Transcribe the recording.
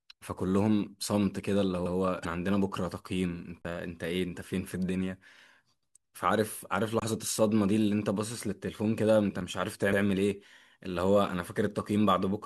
فكلهم صمت كده اللي هو عندنا بكره تقييم انت انت ايه انت فين في الدنيا فعارف عارف لحظه الصدمه دي اللي انت باصص للتليفون كده انت مش عارف تعمل ايه اللي هو انا فاكر التقييم بعد بكره